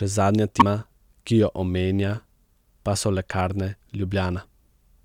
Še zadnja tema, ki jo omenja, pa so Lekarne Ljubljana.